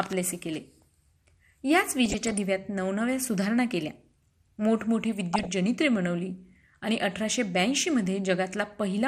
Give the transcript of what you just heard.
आपलेसे केले याच विजेच्या दिव्यात नवनव्या सुधारणा केल्या मोठमोठी विद्युत जनित्रे बनवली आणि अठराशे ब्याऐंशीमध्ये जगातला पहिला